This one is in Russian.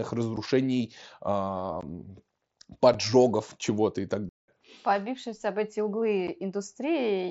разрушений, поджогов чего-то и так Пообившись об эти углы индустрии,